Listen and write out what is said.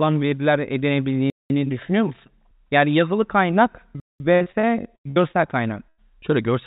veriler edinebildiğini düşünüyor musun? Yani yazılı kaynak vs görsel kaynak. Şöyle görsel